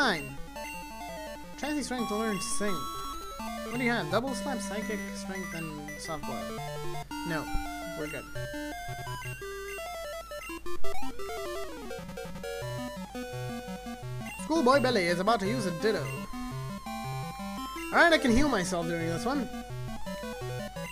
Try trying strength to learn to sing. What do you have? Double slap, psychic, strength, and soft blow. No, we're good. Schoolboy Billy is about to use a ditto. Alright, I can heal myself during this one.